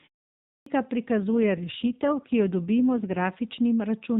Slika prikazuje rešitev, ki jo dobimo z grafičnim